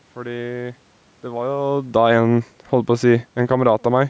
Fordi det var jo da, en holdt på si, en kamerat av meg.